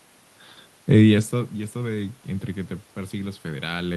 Eh, Y esto, y esto de entre que te persiguen los federales,